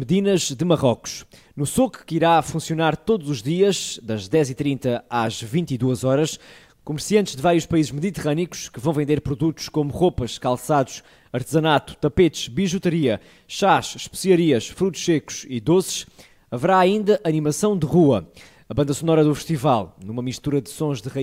Medinas de Marrocos. No Soque, que irá funcionar todos os dias, das 10h30 às 22 horas, Comerciantes de vários países mediterrâneos que vão vender produtos como roupas, calçados, artesanato, tapetes, bijutaria, chás, especiarias, frutos secos e doces. Haverá ainda animação de rua. A banda sonora do festival, numa mistura de sons de